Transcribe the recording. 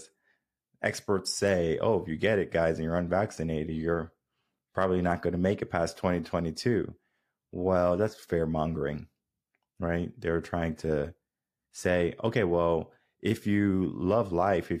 experts say, oh, if you get it, guys, and you're unvaccinated, you're probably not going to make it past 2022. Well, that's fair mongering, right? They're trying to say, okay, well, if you love life, if